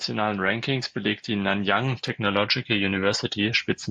internationalen Rankings belegt die Nanyang Technological University Spitzenplätze.